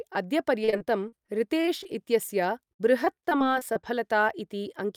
अद्यपर्यन्तं रितेश् इत्यस्य बृहत्तमा सफलता इति